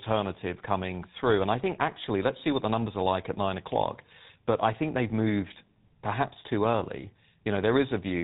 alternative coming through. And I think actually, let's see what the numbers are like at nine o'clock. But I think they've moved perhaps too early. You know, there is a view